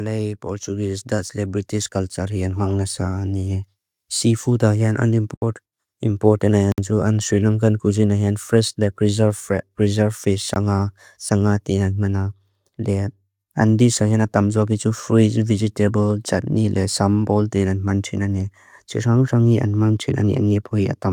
Malay, Portuguese, Dutch, British culture ad meam. Seafood ad meam unimportant ad meam. Sri Lankan cuisine ad meam. Fresh preserved fish sangha ad meam. Freezed vegetables ad